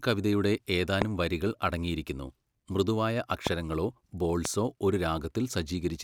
കവിതയുടെ ഏതാനും വരികൾ അടങ്ങിയിരിക്കുന്നു, മൃദുവായ അക്ഷരങ്ങളോ ബോൾസോ ഒരു രാഗത്തിൽ സജ്ജീകരിച്ചിരിക്കുന്നു.